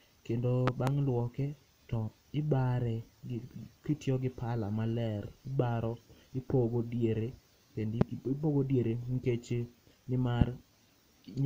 kendo bang luoke to ibare kitiyo gi pala maler. Baro ipogo diere, ipogo diere nikech nimar